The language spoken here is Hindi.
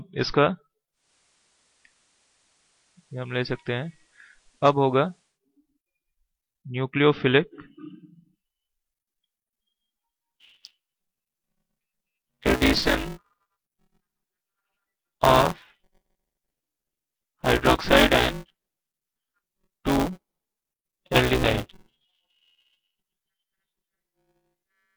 अब इसका हम ले सकते हैं अब होगा nucleophilic addition of hydroxide and 2 aldehyde